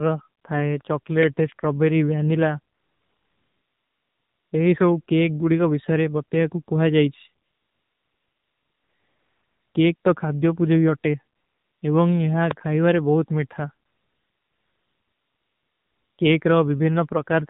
ଥାଯେ, chocolate, strawberry, vanilla. ଯହୀ ସଵୁ କେକ ଗୁଡୀ କୋ ଵିଶରେ ବତ୍ଯା କୁଛ କୁଛ ଜାଈଚ। କେକ ତୋ ଖାଦ୍ଯୋ ପୁଝଵୀ ଅଟେ, ଏବଂଗ ଯହାଁ ଖାଈଵାରେ ବହୁତ ମିଠା। କେକରୋ ଵିଵେନ୍ନା ପ୍ରକାର